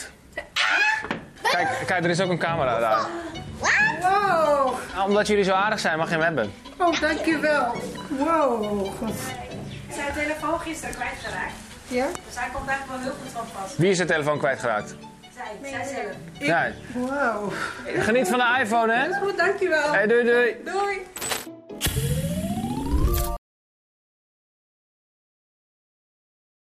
Kijk, kijk, er is ook een camera daar. Wow. Nou, omdat jullie zo aardig zijn, mag je hem hebben. Oh, dankjewel. Wow. Zijn telefoon gisteren kwijtgeraakt. Ja? Dus hij komt eigenlijk wel heel goed van pas. Wie is zijn telefoon kwijtgeraakt? Zij, zij zelf. Ja. Geniet van de iPhone, hè? Dat is goed, dankjewel. Hey, doei, doei. Doei. één